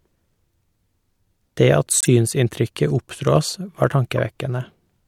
Det at synsinntrykket "oppdro" oss, var tankevekkende.